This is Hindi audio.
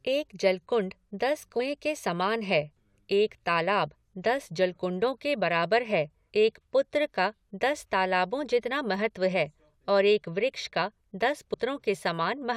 एक जलकुंड दस कुंए के समान है, एक तालाब दस जलकुंडों के बराबर है, एक पुत्र का दस तालाबों जितना महत्व है और एक वृक्ष का दस पुत्रों के समान